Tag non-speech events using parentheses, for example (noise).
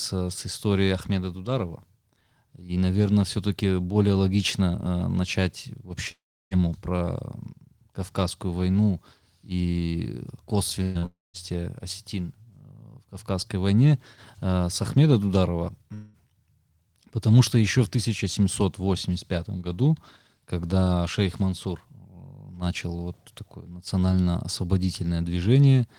с историей Ахмеда Дударова. И, наверное, все-таки более логично э, начать вообще тему про Кавказскую войну и косвенное участие осетин э, в Кавказской войне э, с Ахмеда Дударова, (clears throat) потому что еще в 1785 году, когда шейх Мансур э, начал вот такое национально-освободительное движение, э,